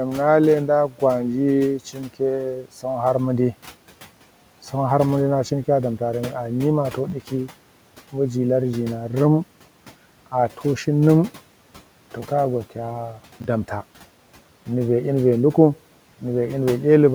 na leedan gwanji chinke song khar mundi sona khar mundi nang chinkya dam tarem aanyi ma to dukki me vi larji nang a to shi num to ka gokya damtar nuve dyin ve ndukku dyin ve kye luba